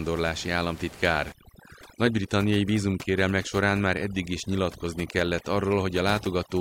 bevándorlási államtitkár. Nagy-britanniai vízumkérelmek során már eddig is nyilatkozni kellett arról, hogy a látogató